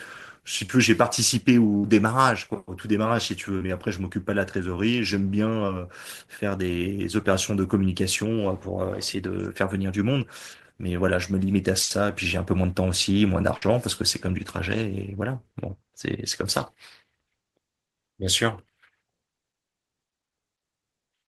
si tu veux, j'ai participé au démarrage, quoi, au tout démarrage, si tu veux. Mais après, je m'occupe pas de la trésorerie. J'aime bien euh, faire des opérations de communication euh, pour euh, essayer de faire venir du monde. Mais voilà, je me limite à ça. Et puis j'ai un peu moins de temps aussi, moins d'argent, parce que c'est comme du trajet. Et voilà, bon, c'est c'est comme ça, bien sûr.